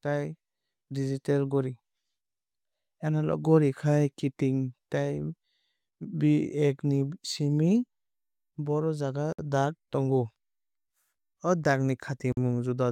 tei gigital gori. Analog gori khai kiting tei bi ek ni simi baroh jora dag tongo. O dag ni kaitham juda